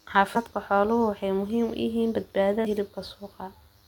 Caafimaadka xooluhu waxay muhiim u yihiin badbaadada hilibka suuqa.